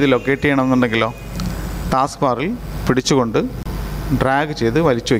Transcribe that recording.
ഇത് locate ചെയ്യണമെന്നുണ്ടെങ്കിലോ task ബാറിൽ പിടിച്ചുകൊണ്ട് ഡ്രാഗ് ചെയ്ത് വലിച്ചു